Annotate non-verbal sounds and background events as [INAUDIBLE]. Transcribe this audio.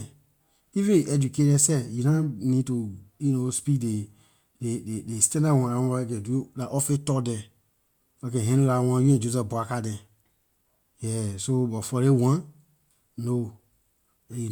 even if you educated seh you nah need to [HESITATION] speak ley- ley- ley standard one dah one wer you can do dah office talk there yor can handle dah one you and joseph boakai dem, yeah so buh for this one, no and you